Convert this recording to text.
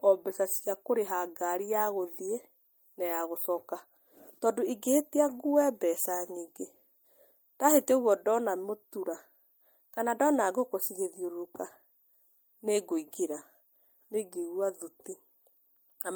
o mbeca cia kũrĩha ngari ya gũthiĩ na ya gũcoka, tondũ ingĩhĩtia ngue mbeca nyingĩ, ndahĩtia ũguo ndona mũtura kana ndona ngũkũ cigĩthiũrũrũka nĩngũingĩra, nĩngũigua thuti na